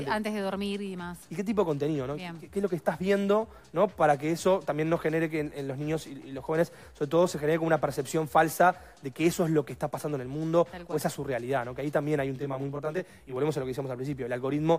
Antes de dormir y más. ¿Y qué tipo de contenido? ¿Qué, es lo que estás viendo ¿no? para que eso también no genere que en, los niños y, los jóvenes, sobre todo, se genere como una percepción falsa de que eso es lo que está pasando en el mundo o esa es su realidad? Que ahí también hay un tema muy importante y volvemos a lo que decíamos al principio. El algoritmo